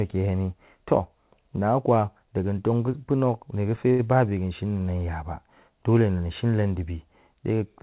taimake hen ni, to na kwa ɗe ga̱n tong ga̱ pa̱na̱ hok nie ga̱fe ba bi ga̱n shin ne ya ba, dole hen ne shin la dibi